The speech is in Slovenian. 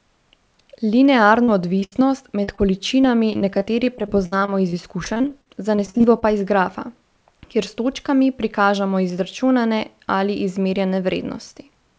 Linearno odvisnost med količinami nekateri prepoznamo iz izkušenj, zanesljivo pa iz grafa, kjer s točkami prikažemo izračunane ali izmerjene vrednosti.